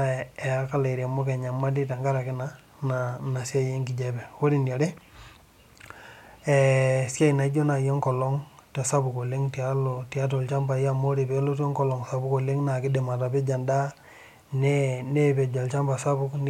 etaa eyaka iliremok enyamali tenkaraki naa ina siai enkijape ore eniare esiai naijo naji enkolong' kesapuk oleng' tiatua ilchapai amu oree peelotu enkolong' sapuk onleng' naa keidim atapejo endaa nepej olchapa sapuk